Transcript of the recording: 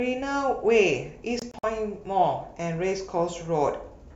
Marina Way Eastpoint Mall and Race Course Road